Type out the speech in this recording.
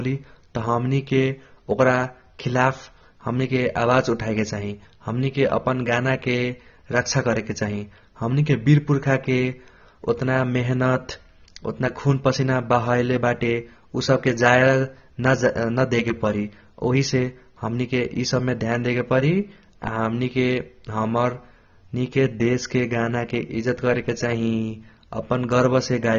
बोली त हमनिके ओक्रा खिलाफ हमनिके आवाज उठाएके चाही। हमनिके अपन गानाके रक्क्षया करेके चाही। हमनिके बीर पुर्खाके ओत्ना मिहीनेत, ओतना खुन पसीना बहैले बाटे ऊ सबके जाया नदेके परी। ओहिसे हमनिके यी सबमे ध्यान दैके परी आ हमनिके हमर निके देशके गानाके इज्जत करेके चाही, अपन गर्बसे